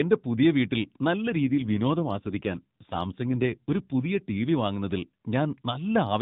എന്റെ പുതിയ വീട്ടിൽ നല്ല രീതിയിൽ വിനോദം ആസ്വദിക്കാൻ സാംസങ്ങിന്റെ ഒരു പുതിയ ടിവി വാങ്ങുന്നതിൽ ഞാൻ നല്ല